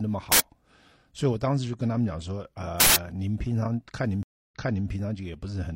那么好。所以我当时就跟他们讲说，呃，您平常看，您平常就也不是很